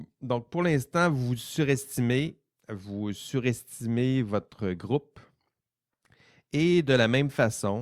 donc, pour l'instant, vous surestimez, vous surestimez votre groupe. Et de la même façon,